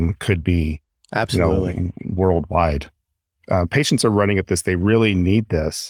could be. Absolutely, you know, worldwide. Uh, patients are running at this. They really need this.